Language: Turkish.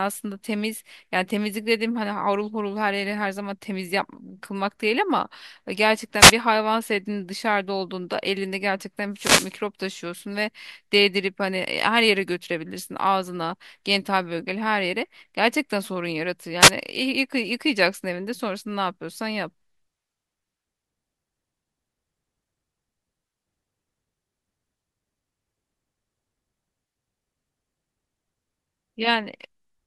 aslında temiz yani temizlik dediğim hani harul hurul her yeri her zaman temiz yap kılmak değil ama ve gerçekten bir hayvan sevdiğin dışarıda olduğunda elinde gerçekten birçok mikrop taşıyorsun ve değdirip hani e, her yere götürebilirsin. Ağzına, genital bölgeli her yere. Gerçekten sorun yaratır. Yani y- yıkı- yıkayacaksın evinde sonrasında ne yapıyorsan yap. Yani